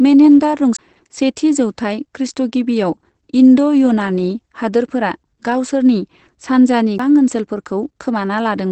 मेनेन्डार रुंसारि सेथि जौथाय खृष्ट'गिबियाव इन्ड' युनानि हादोरफोरा गावसोरनि सानजानि गोबां ओनसोलफोरखौ खोमाना लादोंमोन।